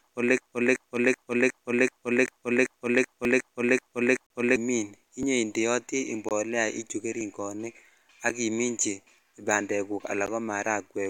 imin inyoindeoti imbolea ichu geringonik ak imichi pandeguk ala ko maragwek